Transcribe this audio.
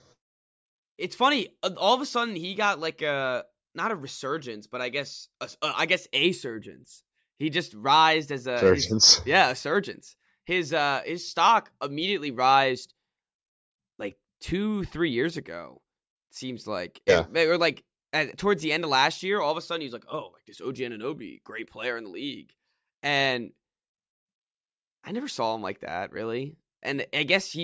It's funny. Uh, all of a sudden, he got like a not a resurgence, but I guess a, uh, I guess a surgeons. He just rised as a surgeons. His, yeah, a surgeons. His uh his stock immediately rised like two three years ago. Seems like yeah. It, or like at, towards the end of last year, all of a sudden he's like, oh, like this OG Anunoby, great player in the league, and I never saw him like that really. And I guess